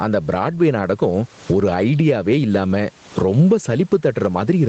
அந்த பிராட்வே நாடகம் ஒரு ஐடியாவே இல்லாம ரொம்ப சலிப்பு தட்டற மாதிரி